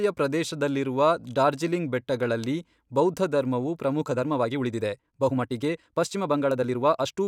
ಪ್ರದೇಶದಲ್ಲಿರುವ ಡಾರ್ಜಿಲಿಂಗ್ ಬೆಟ್ಟಗಳಲ್ಲಿ ಬೌದ್ಧಧರ್ಮವು ಪ್ರಮುಖ ಧರ್ಮವಾಗಿ ಉಳಿದಿದೆ, ಬಹುಮಟ್ಟಿಗೆ ಪಶ್ಚಿಮ ಬಂಗಾಳದಲ್ಲಿರುವ ಅಷ್ಟೂ